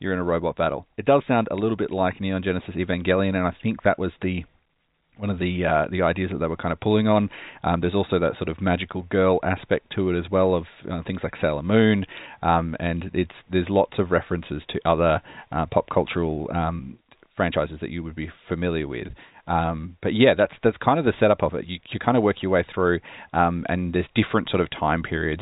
you're in a robot battle. It does sound a little bit like Neon Genesis Evangelion, and I think that was the one of the uh, the ideas that they were kind of pulling on. Um, there's also that sort of magical girl aspect to it as well of uh, things like Sailor Moon, um, and it's there's lots of references to other uh, pop cultural um, franchises that you would be familiar with. Um, but yeah, that's that's kind of the setup of it. You, you kind of work your way through, um, and there's different sort of time periods